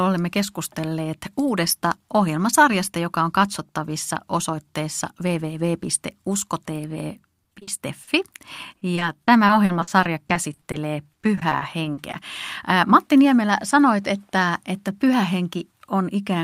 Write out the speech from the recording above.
olemme keskustelleet uudesta ohjelmasarjasta, joka on katsottavissa osoitteessa www.uskotv Ja tämä ohjelmasarja käsittelee pyhää henkeä. Matti Niemelä sanoit, että, että pyhä henki on ikään